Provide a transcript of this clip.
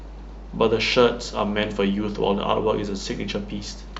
but the shirts are meant for youth while the artwork is A signature piece